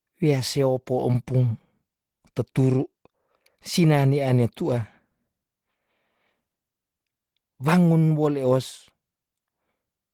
Wea se opo empung teturu sinane ane tua, wangon woleos